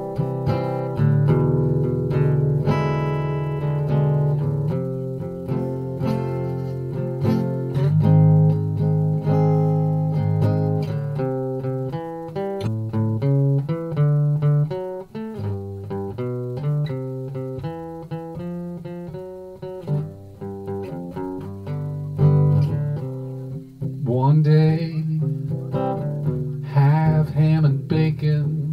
one day have ham and bacon